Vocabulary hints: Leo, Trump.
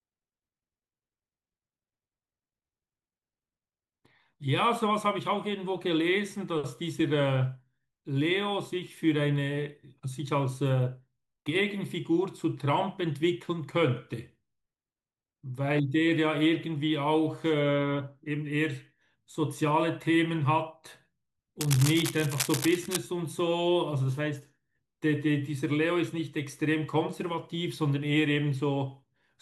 Ja, sowas habe ich auch irgendwo gelesen, dass dieser äh, Leo sich für eine, sich als äh, Gegenfigur zu Trump entwickeln könnte. weil der ja irgendwie auch äh, eben eher soziale Themen hat und nicht einfach so Business und so. Also das heißt, der, der, dieser Leo ist nicht extrem konservativ, sondern eher eben so